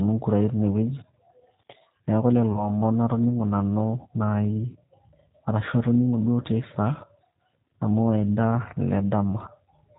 inkurai tinewueji. Neeku lelo omon atoning'o nanu nai, arashu atoning'o duo tiai saa, amu enda ledama